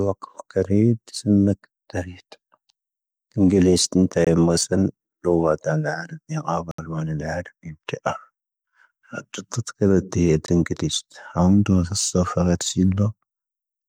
ⵙⵎⴽⵜⵔⵢⴷ. ⵜⵏⵊⵍⵢⵙⵜ ⵏⵜⴰⵜ ⵎⵟⵍ ⵔⵡⵜ ⴷⴰⵏⵄⵔ. ⵏⵇⴰⴱⵍ ⵡⴰⵏ ⴰⵍⵄⵔⴱ ⵢⵎⵜⵄⵔ. ⵜⵏⵊⵍⵢⵙⵜ ⴰⴷⵢⴷ ⵏⵎⵜⵄⵔ.